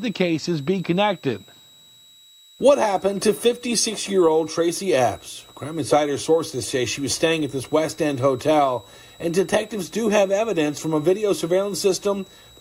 the cases be connected? What happened to 56 year old Tracy Epps? Crime Insider sources say she was staying at this West End hotel, and detectives do have evidence from a video surveillance system